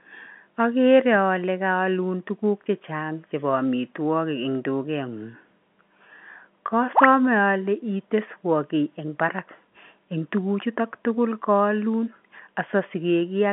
Agere ale kaolun tuguk chechang chepo amtiwokik eng dukek ngung , kasome ale iteswo ki eng barak eng tukuk chutok tukul kaolun asasikiegin